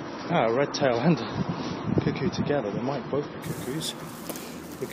ah, red tail and a cuckoo together. They might both be cuckoos. We